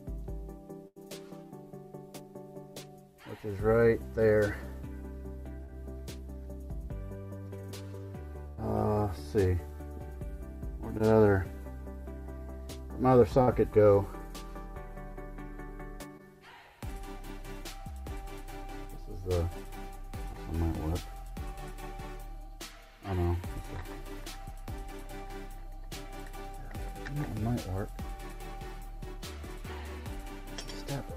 socket go. This is the this might work. I know. It might work. Step it